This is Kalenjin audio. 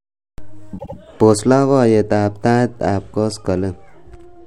pos loboiyet ab tait ab koskolen